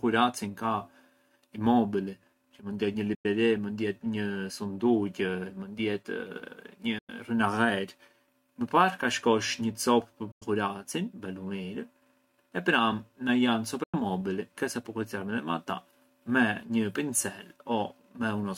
pluhuracin ka i mobili, mënd jetë një libreri, nje sunduqë, mënd jetë një rrinagherë më para ka shkosh një copë pë pluhuracin belu mirë e pranë na janë soprammobili ke sa pullicjar edhe ata me një pincel o me uno